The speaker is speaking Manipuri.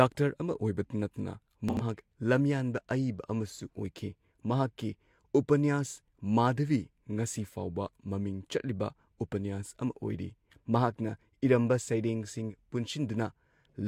ꯗꯥꯛꯇꯔ ꯑꯃ ꯑꯣꯏꯕꯇ ꯅꯠꯇꯅ ꯃꯍꯥꯛ ꯂꯝꯌꯥꯟꯕ ꯑꯏꯕ ꯑꯃꯁꯨ ꯑꯣꯏꯈꯤ ꯃꯍꯥꯛꯀꯤ ꯎꯄꯅ꯭ꯌꯥꯁ ꯃꯥꯙꯕꯤ ꯉꯁꯤꯐꯥꯎꯕ ꯃꯃꯤꯡ ꯆꯠꯂꯤꯕ ꯎꯄꯅꯤꯌꯥꯁ ꯑꯃ ꯑꯣꯏꯔꯤ ꯃꯍꯥꯛꯅ ꯏꯔꯝꯕ ꯁꯩꯔꯦꯡꯁꯤꯡ ꯄꯨꯟꯁꯤꯟꯗꯨꯅ